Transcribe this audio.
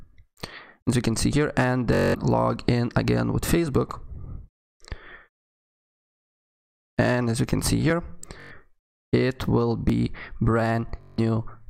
as you can see here and then log in again with Facebook and as you can see here it will be brand new